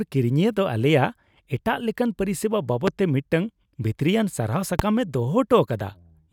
ᱠᱤᱨᱤᱧᱤᱭᱟᱹ ᱫᱚ ᱟᱞᱮᱭᱟᱜ ᱮᱴᱟᱜ ᱞᱮᱠᱟᱱ ᱯᱚᱨᱤᱥᱮᱵᱟ ᱵᱟᱵᱚᱫᱛᱮ ᱢᱤᱫᱴᱟᱝ ᱵᱷᱤᱛᱨᱤᱭᱟ ᱥᱟᱨᱦᱟᱣ ᱥᱟᱠᱟᱢ ᱮ ᱫᱚᱦᱚ ᱦᱚᱴᱚ ᱟᱠᱟᱫᱟ